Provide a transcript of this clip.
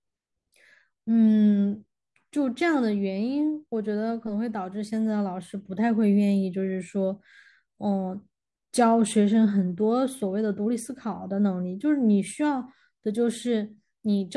嗯，就这样的原因，我觉得可能会导致现在的老师不太会愿意，就是说，嗯，教学生很多所谓的独立思考的能力，就是你需要的就是你照